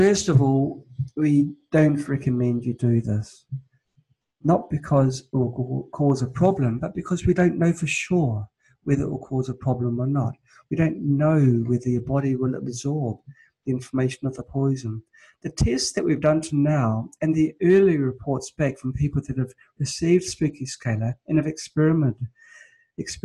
First of all, we don't recommend you do this. Not because it will cause a problem, but because we don't know for sure whether it will cause a problem or not. We don't know whether your body will absorb the information of the poison. The tests that we've done to now and the early reports back from people that have received Spooky2 Scalar and have experimented,